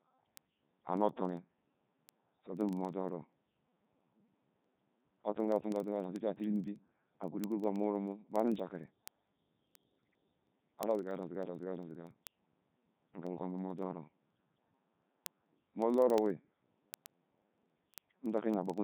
amotare dunra mo du oro atu atu a daziru tirinbi nomu rumu maru nja kwi adaagu da aga nkagwa mro du oro modala oro wi nmuntakim yar